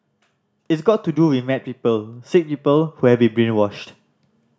it's got to do with mad people sick people who have been brainwashed